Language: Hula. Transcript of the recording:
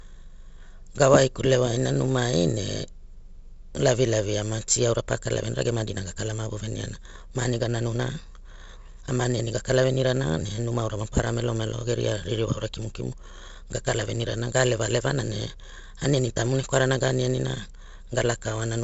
kwalana geria aniani ga kalaveni rana ne numa aura mapara melomelo geria ririwa aura kimukimu ga kala venirana ga aleva aleva na ne aniani taim na e kwarana ga aniani na ga laka oana